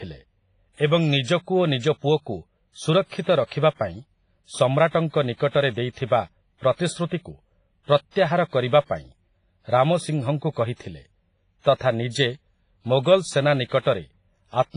ଏବଂ ନିଜକୁ ଓ ନିଜ ପୁଅକୁ ସୁରକ୍ଷିତ ରଖିବା ପାଇଁ ସମ୍ରାଟଙ୍କ ନିକଟରେ ଦେଇଥିବା ପ୍ରତିଶ୍ରୁତିକୁ ପ୍ରତ୍ୟାହାର କରିବା ପାଇଁ ରାମ ସିଂହଙ୍କୁ କହିଥିଲେ ତଥା ନିଜେ ମୋଗଲ୍‌‌ ସେନା ନିକଟରେ